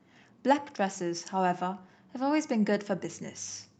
black dresses however have always been good for business